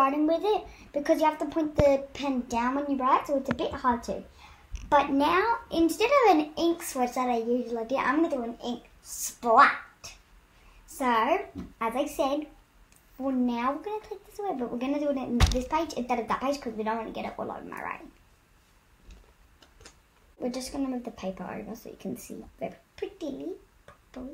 writing with it because you have to point the pen down when you write, so it's a bit hard to. But now, instead of an ink swatch that I usually do, I'm going to do an ink splat. So, as I said, for now we're going to take this away, but we're going to do it in this page instead of that page because we don't want to get it all over my writing. We're just going to move the paper over so you can see very pretty.